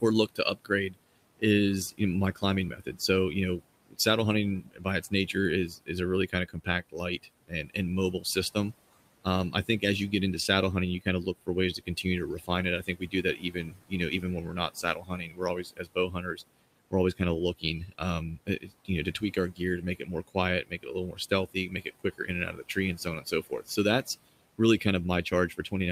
or look to upgrade is you know, my climbing method. So you know, saddle hunting by its nature is is a really kind of compact, light, and and mobile system. Um, I think as you get into saddle hunting, you kind of look for ways to continue to refine it. I think we do that even you know even when we're not saddle hunting, we're always as bow hunters, we're always kind of looking um, eh, eh, you know to tweak our gear to make it more quiet, make it a little more stealthy, make it quicker in and out of the tree, and so on and so forth. So that's really kind of my charge for 2019